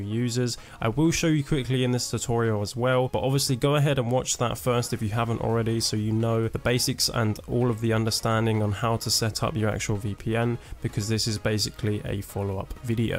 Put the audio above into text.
users. I will show you quickly in this tutorial as well, but obviously go ahead and watch that first if you haven't already so you know the basics and all of the understanding on how to set up your actual VPN because this is basically a follow-up video.